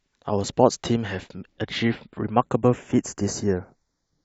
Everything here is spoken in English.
our sports teams have achieved remarkable feats this year